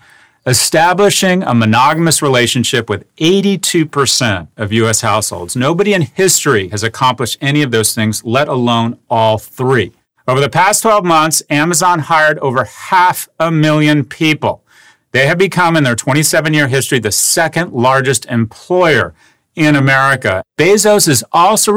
establishing a monogamous relationship with 82% of US households. Nobody in history has accomplished any of those things, let alone all three. Over the past 12 months, Amazon hired over half a million people. They have become, in their 27 year history, the second largest employer in America. Bezos is also